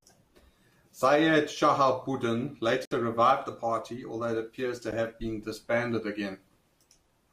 Syed Shahabuddin later revived the party, although it appears to have been disbanded again.